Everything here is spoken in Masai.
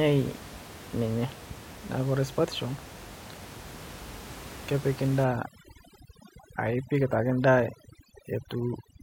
ninye naaku Kore supatisho kepiki ndaa aaku ipik ake ndaa etu